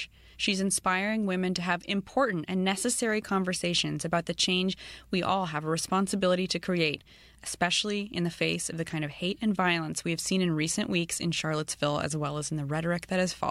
She's inspiring women to have important and necessary conversations about the change we all have a responsibility to create, especially in the face of the kind of hate and violence we have seen in recent weeks in Charlottesville, as well as in the rhetoric that has followed